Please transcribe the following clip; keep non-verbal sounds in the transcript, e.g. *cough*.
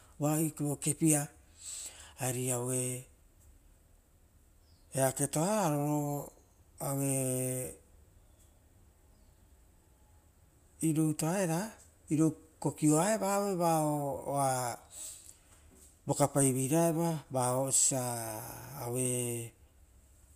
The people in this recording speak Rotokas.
Voa evoa kepia ariaue eaketovara aue *hesitation* evou kokioa eva auevao oavokapaiveira evoa auevao oisio osia